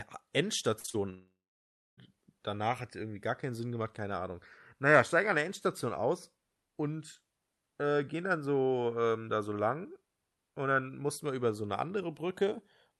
Endstation danach hat irgendwie gar keinen Sinn gemacht, keine Ahnung. Naja, steigen an der Endstation aus und äh, gehen dann so ähm, da so lang und dann mussten wir über so eine andere Brücke,